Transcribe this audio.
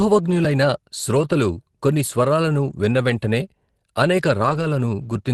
అనుభవజ్ఞులైన శ్రోతలు కొన్ని స్వరాలను విన్న వెంటనే అనేక రాగాలను